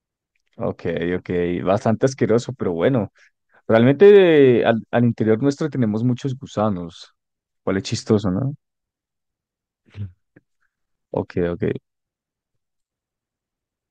ok, ok, bastante asqueroso, pero bueno, realmente eh, al, al interior nuestro tenemos muchos gusanos. Cuál es chistoso, ¿no? Sí. Ok, ok.